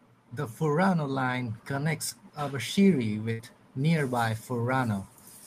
The Furano Line connects Abashiri with nearby Furano.